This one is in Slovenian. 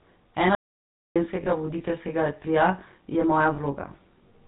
Ena ženskega voditeljskega tria je moja vloga.